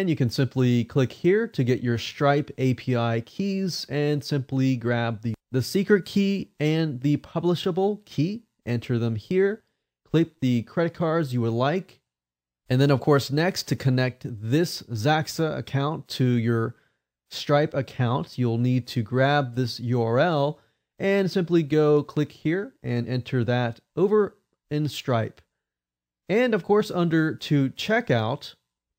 you can simply click here to get your Stripe API keys and simply grab the, the secret key and the publishable key, enter them here, click the credit cards you would like. And then of course, next to connect this Zaxaa account to your Stripe account, you'll need to grab this URL and simply go click here and enter that over in Stripe. And of course, under 2Checkout,